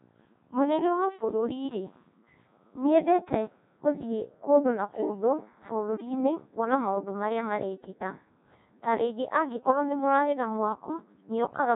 Mũnene wa bũrũri rĩ, nĩendete gũthiĩ kũndũ na kũndũ bũrurini kuona maũndũ marĩa marekĩka tarĩngĩ angĩkorwo nĩmũrarĩ na mwako nĩokaga